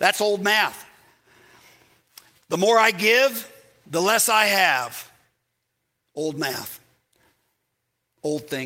That's old math. The more I give, the less I have. Old math. Old